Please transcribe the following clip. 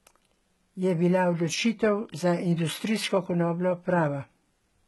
Je bila odločitev za industrijsko konopljo prava?